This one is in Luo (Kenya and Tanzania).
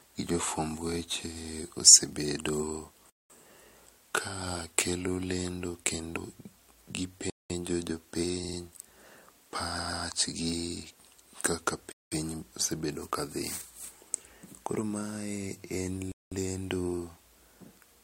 gi jofuamb weche osebedo ka kelo lendo kendo gipenjo jopiny pachgi kaka piny osbedo kadhi. Koro mae en lendo